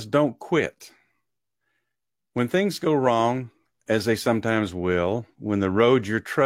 "Don't quit." When things go wrong, as they sometimes will, when the road you're